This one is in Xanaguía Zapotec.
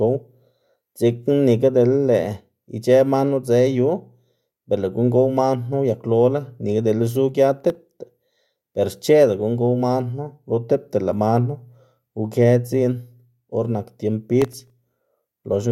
gow, dzekna nika dele lëꞌ ic̲h̲ë man knu dzeꞌ yu ber lëꞌ guꞌn gow man knu uyaklola, nika dele zu gia tipta ber xchedc̲h̲a guꞌn gow man knu, lo tipta lëꞌ man knu ukë dziꞌn or nak tiemb bidz loxna